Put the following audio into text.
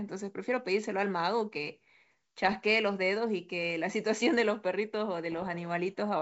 Entonces prefiero pedírselo al mago que chasquee los dedos y que la situación de los perritos o de los animalitos